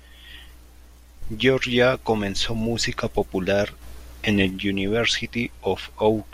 Georgia comenzó música popular en el University of